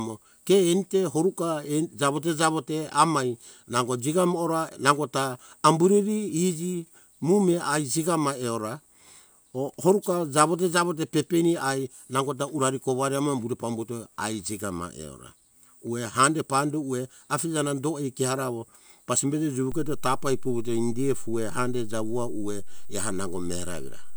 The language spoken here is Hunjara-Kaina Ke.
amo ke ente horuka en jawo te jawo te hamai nango jigam ora nangota amburiri iji mume ai jigama erora oh oruka jawote jawote pepeni ai nangota uari kouari amam buto pambuto ai jigama eora uwe hande pande uwe afije nan doe keara awo pasimbeto juruketo tapa ipuvuto indie fue hande ija wua wue eha nango mera evira